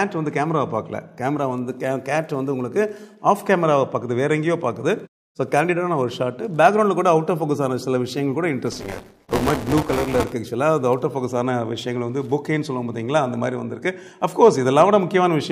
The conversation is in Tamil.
கேட் வந்து கேமராவை பார்க்கல கேமரா வந்து கே கேட் வந்து உங்களுக்கு ஆஃப் கேமராவை பார்க்குது வேறு எங்கேயோ பார்க்குது ஸோ கேண்டிடான ஒரு ஷாட்டு பேக்ரவுண்டில் கூட அவுட் ஆஃப் ஃபோக்கஸ் ஆன சில விஷயங்கள் கூட இன்ட்ரெஸ்டிங்காக இருக்குது அது மாதிரி ப்ளூ கலரில் இருக்குது ஆக்சுவலாக அது அவுட் ஆஃப் ஃபோக்கஸ் ஆன விஷயங்கள் வந்து புக்கேன்னு சொல்லுவோம் பார்த்தீங்களா அந்த மாதிரி வந்திருக்கு அஃப்கோர்ஸ் இதெல்லாம் விட முக்கியமான விஷயம்